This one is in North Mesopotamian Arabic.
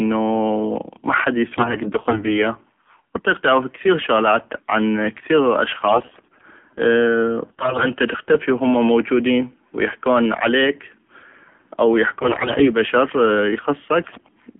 انو محد يسمحلك الدخول بيا واطيق تعغف كثيغ شغلات عن كثيغ اشخاص طابع انو انت تختفي وهما موجودين ويحكون عليك او يحكون على اي بشر يخصك